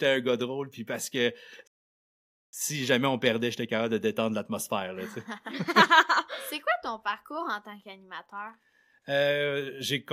un gars drôle, puis parce que si jamais on perdait, j'étais capable de détendre l'atmosphère. C'est quoi ton parcours en tant qu'animateur? Euh, j'ai